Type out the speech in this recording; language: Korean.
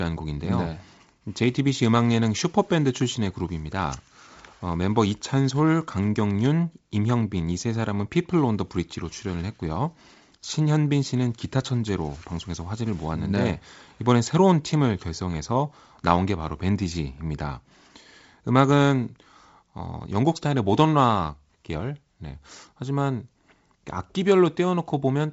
곡인데요. 네. JTBC 음악 예능 슈퍼밴드 출신의 그룹입니다. 어, 멤버 이찬솔, 강경윤, 임형빈 이 세 사람은 피플 온 더 브릿지로 출연을 했고요. 신현빈 씨는 기타 천재로 방송에서 화제를 모았는데 네. 이번에 새로운 팀을 결성해서 나온 게 바로 밴디지입니다. 음악은 어, 영국 스타일의 모던 락 계열. 네. 하지만 악기별로 떼어놓고 보면